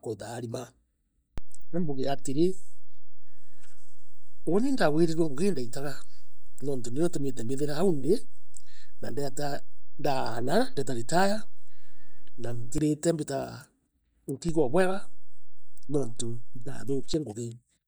akutharima. Ambuge atiri, uuni ndaagwiriirue ngugi ii ndaitaga nontu nio itumite mbithira aau ndi, na ndeeta ndaana, ndeeta ritaya, na mbitaa nikagagua bwegaa nontu ntathukia ngugii.